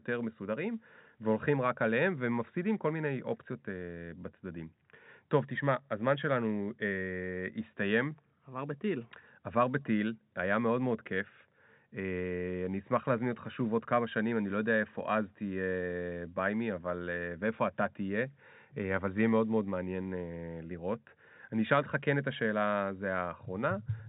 מסודרים, והולכים רק עליהם, ומפסידים כל מיני אופציות אה, בצדדים. טוב, תשמע, הזמן שלנו אה, הסתיים. עבר בטיל. עבר בטיל, היה מאוד מאוד כיף. אה, אני אשמח להזמין אותך שוב עוד כמה שנים, אני לא יודע איפה אז תהיה ביימי, אבל, אה, ואיפה אתה תהיה, אה, אבל זה יהיה מאוד מאוד מעניין לראות. אני אשאל אותך כן את השאלה הזו האחרונה,